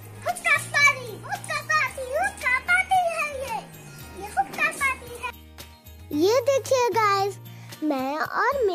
ये देखिए गाइस मैं और